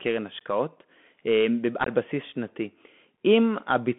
קרן השקעות, אה, על בסיס שנתי. אם הביצועים